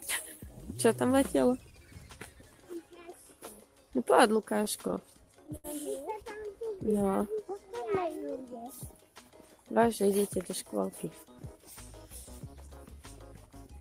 Čo tam letelo? No povedz, Lukáško. Да. Ваши дети это шквалки.